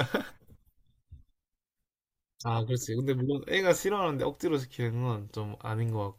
아, 그렇지. 근데 물론 애가 싫어하는데 억지로 시키는 건 좀 아닌 것